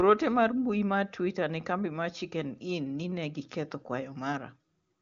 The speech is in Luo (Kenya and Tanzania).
oro ote mar mbui mar twita ne kambi mar chicken inn ni ne giketho kwayo mara